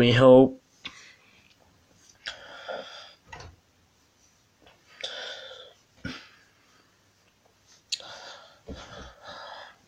me hope.